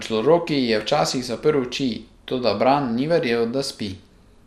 Mrzloroki je včasih zaprl oči, toda Bran ni verjel, da spi.